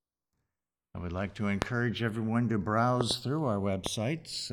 I would like to encourage everyone to browse through our websites.